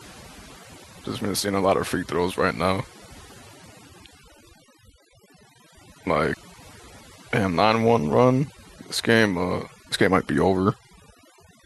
Just been seeing a lot of free throws right now. Like, damn, 9-1 run. This game, uh, this game might be over.